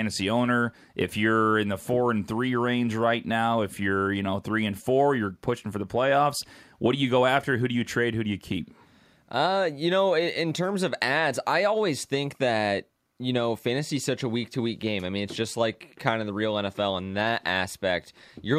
fantasy owner? If you're in the four and three range right now, if you're you know three and four, you're pushing for the playoffs. What do you go after? Who do you trade? Who do you keep? Uh, you know, in, in terms of ads, I always think that you know, fantasy is such a week to week game. I mean, it's just like kind of the real NFL in that aspect. You're